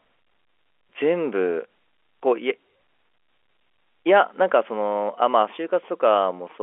全部、こう、いや、いや、なんかその、あ、まあ、就活とかも